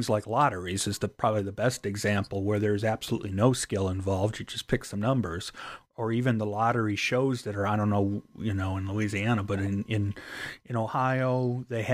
like lotteries is the probably the best example where there's absolutely no skill involved you just pick some numbers or even the lottery shows that are I don't know you know in Louisiana but in in in Ohio they